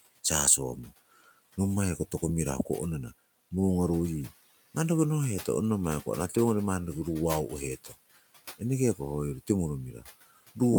sasomong. Nommoiko toku mirahu ko'nona mungonoru yii, manni no'hetong ong nommai ko'nona tiwongori manni rowauhetong. Enekeko hoiyori timuru mirahu,